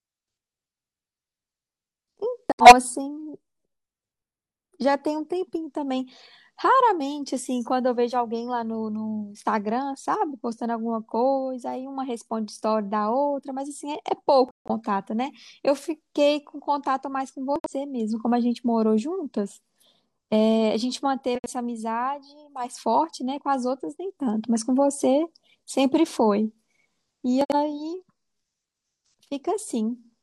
Então, assim, Já tem um tempinho também. Raramente, assim, quando eu vejo alguém lá no, no Instagram, sabe, postando alguma coisa, aí uma responde story da outra, mas assim, é, é pouco o contato, né? Eu fiquei com contato mais com você mesmo, como a gente morou juntas, é, a gente manteve essa amizade mais forte, né? Com as outras nem tanto, mas com você sempre foi. E aí fica assim,